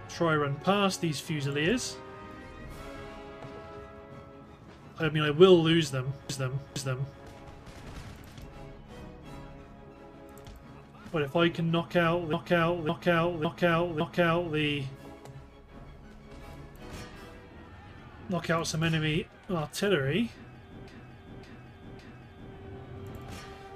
Try run past these fusiliers. I mean, I will lose them. But if I can knock out the... Knock out some enemy artillery.